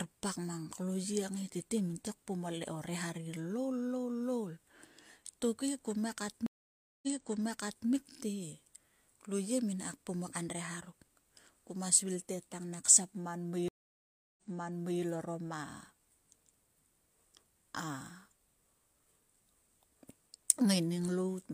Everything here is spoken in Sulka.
serpak mang klo yie to tete ngin tngai kpom o reha ri loul loul! Tokhe kum ngai ka tmikte klo yie ngainak kpom o reha ruk tok. Kuma svill te tang nak sap man muil orom a a ngaining lout